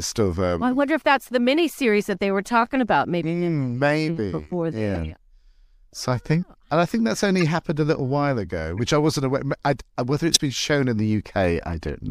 of. Um, I wonder if that's the mini series that they were talking about, maybe. Mm, maybe before the. Yeah. Uh, so I think, and I think that's only happened a little while ago, which I wasn't aware. I, uh, whether it's been shown in the UK, I don't